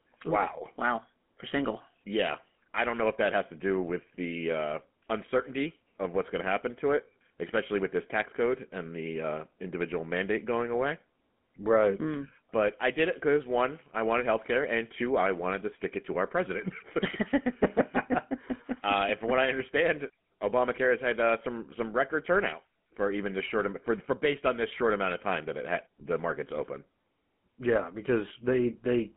Wow. Wow. For single. Yeah, I don't know if that has to do with the uh, uncertainty of what's going to happen to it, especially with this tax code and the uh, individual mandate going away. Right. Mm. But I did it because one, I wanted healthcare, and two, I wanted to stick it to our president. uh, and from what I understand, Obamacare has had uh, some some record turnout for even the short for for based on this short amount of time that it had the market's open. Yeah, because they they